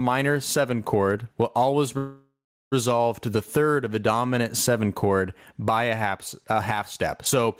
minor seven chord will always resolve to the third of a dominant seven chord by a half, a half step. So